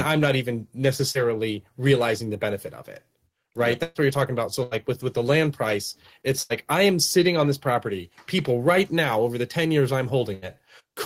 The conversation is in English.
i'm not even necessarily realizing the benefit of it right yep. that's what you're talking about so like with with the land price it's like i am sitting on this property people right now over the 10 years i'm holding it